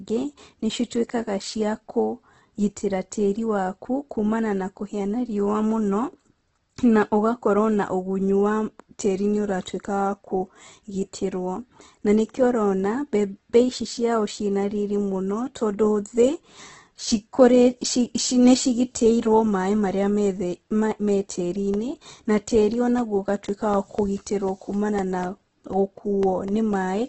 nĩ cituĩkaga cia kũgitĩra tĩri waku kumana na kũhĩa nĩ riũa mũno, na ũgakora ona ũgunyi wa tĩri nĩ ũratuĩka wa kũgitĩrwo. Na nĩkĩo ũrona, mbembe ici ciao ciĩna riri mũno, tondũ thĩ nĩ cigitĩirwo maĩ marĩa me thĩ me tĩri-inĩ, na tĩri ona guo ũgatuĩka wa kũgitĩrwo kumana na gũkuuo nĩ maĩ,